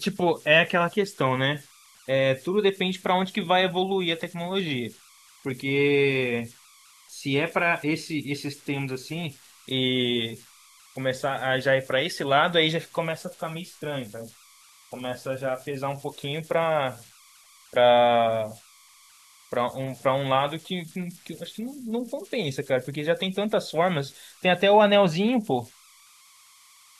tipo, é aquela questão, né? É, tudo depende para onde que vai evoluir a tecnologia. Porque. se é para esse, esses termos assim, e começar a já ir para esse lado, aí já começa a ficar meio estranho, tá? Começa já a pesar um pouquinho para para para um, para um lado que, que, que eu acho que não, não compensa, cara, porque já tem tantas formas. Tem até o anelzinho, pô.